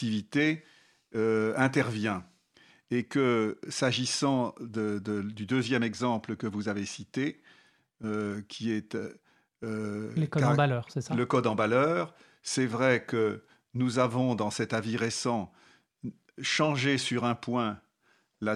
subjectivité euh, intervient. Et que s'agissant du deuxième exemple que vous avez cité, euh, qui est... Euh, c'est ça Le code en valeur, c'est vrai que nous avons dans cet avis récent changé sur un point la